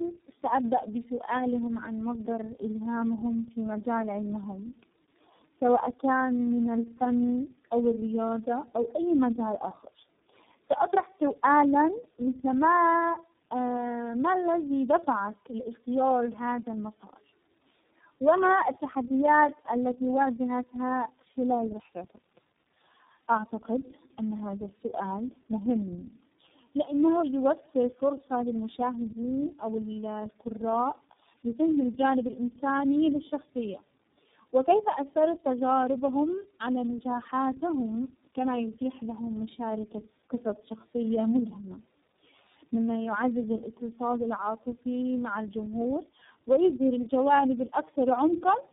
سابدأ بسؤالهم عن مصدر الهامهم في مجال علمهم، سواء كان من الفن او الرياضة او اي مجال اخر، ساطرح سؤالا مسل ما ما الزي دفعك لاختيار هذا المسار؟ وما التحديات التي واجهتها خلال رحلتك؟ اعتقد ان هزا السؤال مهم لانه في الفرصة للمشاهدين او القراء لفهم الجانب الانساني للشخصية، وكيف اثرت تجاربهم على نجاحاتهم، كما يتيح لهم مشاركة قصص شخصية ملهمة، مما يعزز الاتصال العاطفي مع الجمهور ويظهر الجوانب الاكثر عمقا